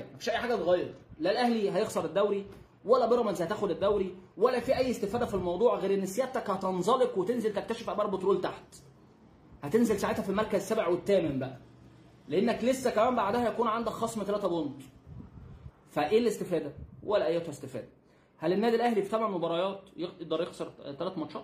مفيش اي حاجه تتغير لا الاهلي هيخسر الدوري ولا بيراميدز هتاخد الدوري ولا في اي استفاده في الموضوع غير ان سيادتك هتنزلق وتنزل تكتشف ابار بترول تحت هتنزل ساعتها في المركز السابع والثامن بقى لانك لسه كمان بعدها يكون عندك خصم 3 بونت فايه الاستفاده ولا اي استفاده هل النادي الاهلي في ثمان مباريات يقدر يخسر ثلاث ماتشات؟